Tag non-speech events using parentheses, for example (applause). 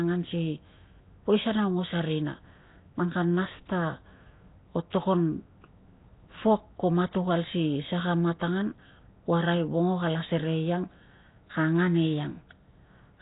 angan si mang ke rina ko ring vunga. Parik ka angkuai si ku arai ta vongo ka rot teneivong. Vongo ko pok palau val malikom. Kilong po ngono manmanik voiang kilong po tava ni rot tenei vong (hesitation) vongo ka angkuai si ka angan eke, ka pasal kan angan si poisan aungos a rina. Man ka nas ta ko togon pok ko matukal si saka matang an ku arai, vongo kala serei eiang, ka angan eiang. Ka